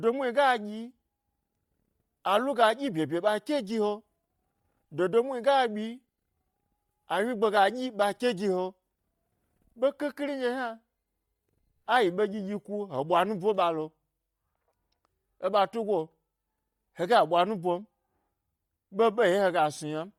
muhni ga ɗyi allu ga dyi bye bye ɓa ke gi he, dodo muhni ga byi, awyi gbe ga ɗyi ɓa ke gi he, ɓe khi khi ri nɗye ayi ɓe ɗyi ɗyi ku he ɓwa nubo ɓalo, e ɓa tugo, hega ɓwa nu bom, ɓe ɓe yi'o nɗye hega snu ynam.